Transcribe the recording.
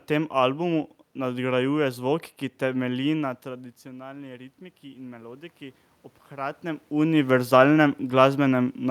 tem albumu nadgrajuje zvok, ki temelji na tradicionalni ritmiki in melodiki ob hkratnem univerzalnem glasbenem